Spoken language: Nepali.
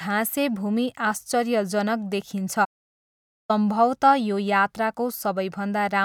घाँसे भूमि आश्चर्यजनक देखिन्छ सम्भवतः यो यात्राको सबैभन्दा